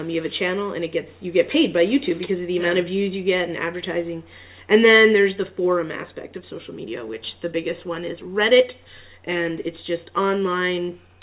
you have a channel and it gets you get paid by YouTube because of the amount of views you get and advertising. And then there's the forum aspect of social media, which the biggest one is Reddit, and it's just online